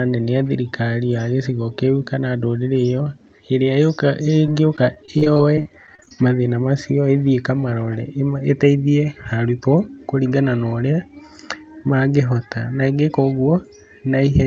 anene a thirikari a gĩcigo kĩu kana ndũrĩrĩ ĩyo ĩrĩa ĩngĩũka yoye mathĩna macio ĩthiĩ ĩkamarore ĩteithie arutwo kũringana na ũrĩa mangĩhota na ĩngĩka ũguo na